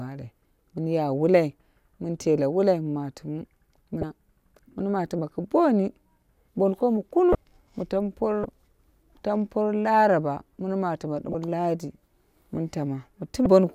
gorai. Min ya wulai mun tela wulai mu matimu mina min matima ki boni bonkomu kunung Mu tam por kiraba to min matina dim por lahadi min tama. Mi timne bonko